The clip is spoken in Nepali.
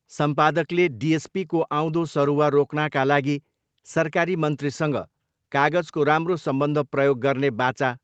सम्पादकले डिएसपीको आउँदो सरुवा रोक्नाका लागि सरकारी मन्त्रीसँग कागजको राम्रो सम्बन्ध प्रयोग गर्ने वाचा